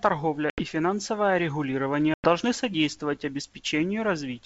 торговля финансовое регулирование должны содействовать обеспечению развития.